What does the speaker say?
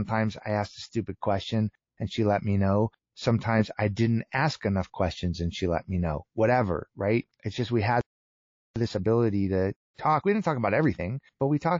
Sometimes I asked a stupid question and she let me know. Sometimes I didn't ask enough questions and she let me know. Whatever, right? It's just we had this ability to talk. We didn't talk about everything, but we talked